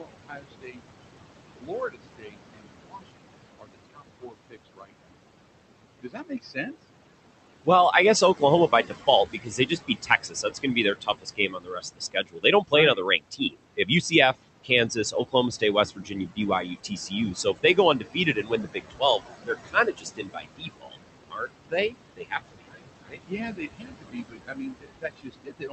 Ohio State, Florida State, and Washington are the top four picks right now. Does that make sense? Well, I guess Oklahoma by default because they just beat Texas. That's going to be their toughest game on the rest of the schedule. They don't play right. another ranked team. They have UCF, Kansas, Oklahoma State, West Virginia, BYU, TCU. So if they go undefeated and win the Big 12, they're kind of just in by default, aren't they? They have to be, right? Yeah, they'd have to be, but I mean, th- that's just it. They don't play